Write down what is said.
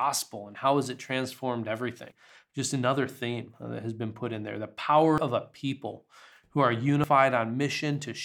gospel and how has it transformed everything? Just another theme that has been put in there the power of a people who are unified on mission to